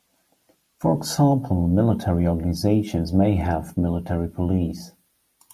For example, military organizations may have military police.